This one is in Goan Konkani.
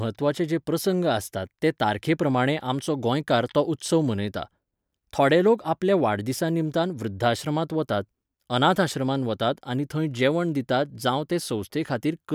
महत्वाचे जे प्रसंग आसतात ते तारखे प्रमाणे आमचो गोंयकार तो उत्सव मनयता. थोडे लोक आपल्या वाडदिसा निमतान वृध्दाश्रमांत वतात, अनाथ आश्रमांत वतात आनी थंय जेवण दितात जावं ते संस्थे खातीर